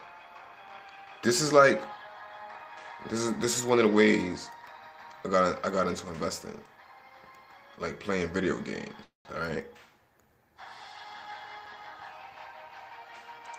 This is like, this is this is one of the ways I got I got into investing, like playing video games. All right.